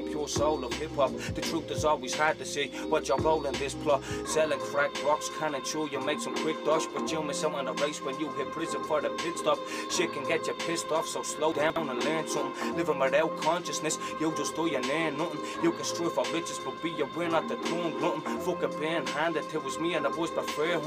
pure soul of hip hop. The truth is always hard to see, but you're rolling this plot. Selling crack rocks, kinda true, you make some quick dosh, but you miss out on the race when you hit prison for the pit stop. Shit can get you pissed off, so slow down and learn something. Living without consciousness, you just do your nan nothing. You can strive for riches, but be aware not to doom glutton. Fuck a band handed, it was me and the boys prefer